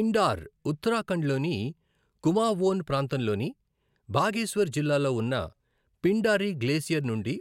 పిండార్ ఉత్తరాఖండ్లోని కుమావోన్ ప్రాంతంలోని బాగేశ్వర్ జిల్లాలో ఉన్న పిండారి గ్లేసియర్ నుండి